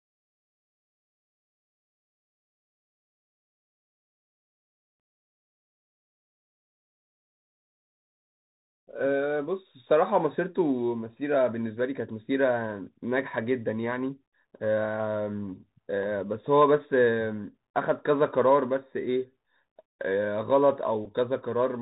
أه بص الصراحة مسيرته مسيرة بالنسبة لي كانت مسيرة ناجحة جدا يعني أم أه بس هو بس أم، أخد كذا قرار بس ايه أه غلط او كذا قرار